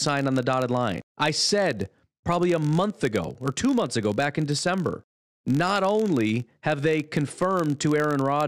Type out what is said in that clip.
sign on the dotted line. I said probably a month ago or two months ago, back in December. Not only have they confirmed to Aaron Rodgers,